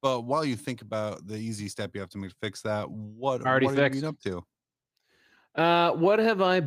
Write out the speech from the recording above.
but while you think about the easy step you have to make to fix that, what, Already what fixed. you up to? Uh, what have I